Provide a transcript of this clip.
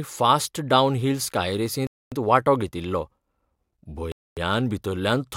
fast downhill ski रेसींत वांटो घेतिल्लो, भंयान भितल्ल्यान